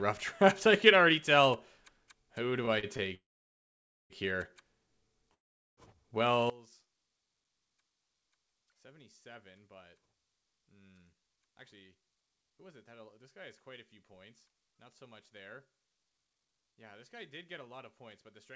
rough draft. I can already tell. Who do I take here? Wells. 77, but... Hmm. actually, who was it? That This guy has quite a few points. Not so much there. Yeah, this guy did get a lot of points, but the strength of competition was a